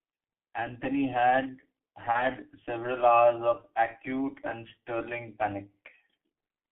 Anthony had had several hours of acute and startling panic.